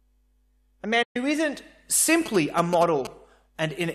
A man who isn't simply a model and an